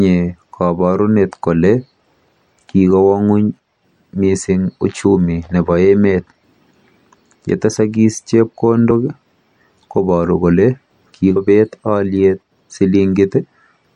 koborunet kole kikowo ngwony mising uchumi nebo emet ye tesoogis chepkondok koiboru kele kikobet alyet silingit